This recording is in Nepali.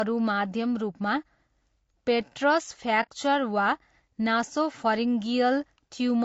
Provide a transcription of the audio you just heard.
माध्यम रूपमा पेट्रस फ्र्याक्चर वा नासोफरिन्गियल